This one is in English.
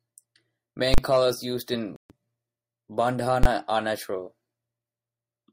The main colours used in Bandhana are natural.